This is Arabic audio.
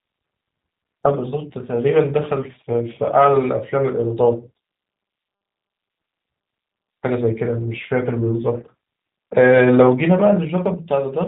انا بالظبط تقريبا دخل في, في اعلى الافلام الايرادات حاجه زي كده أنا مش فاكر بالظبط آه لو جينا بقى للجوكر بتاع ذا دارك